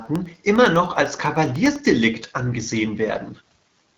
immer noch als Kavaliersdelikt angesehen werden.